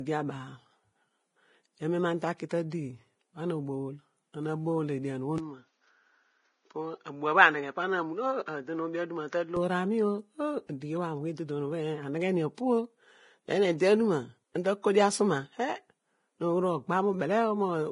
dedio abaal mem ana ta ki radighi ana obol, ana abol eduan obho onuma po abua bho anegh pa ana na mueughu oh a aon adighi bho aneggh ta loor ami io, oh, adighi obho ani ughi dondon aneghe, anegheniapu hesitatio on den ede aneghe ameghen. then e de aduma, ana ra naod, asama, ch noru ogba, bele on